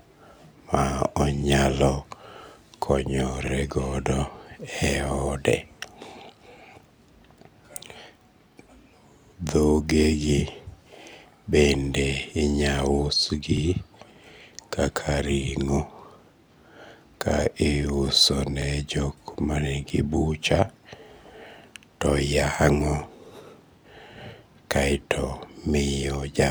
ma onyalo konyorego eode. Dhogegi bende inyalo usgi kaka ring'o ka iuso ne jok manigi butcher to yang'o kaeto miyo